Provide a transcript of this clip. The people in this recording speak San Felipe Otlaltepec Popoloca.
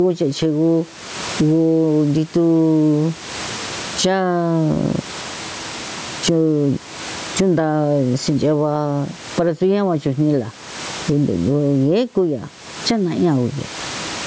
gu che che gu gu ndithu cha cha chunda sinch'egua para tsuñegua chujni la ye' kuya cha'na 'ian guye.